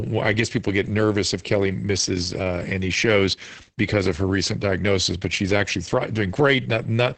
the, I guess people get nervous if Kelly misses uh, any shows because of her recent diagnosis, but she's actually thri- doing great. Not, not